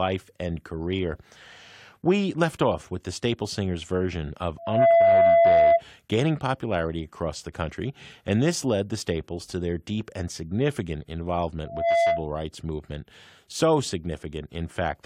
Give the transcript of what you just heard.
life and career. We left off with the Staple Singers version of Uncloudy Day gaining popularity across the country, and this led the Staples to their deep and significant involvement with the civil rights movement. So significant, in fact,